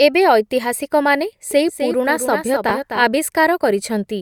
ଏବେ ଐତିହାସିକମାନେ, ସେଇ ପୁରୁଣା ସଭ୍ୟତା, ଆବିଷ୍କାର କରିଛନ୍ତି ।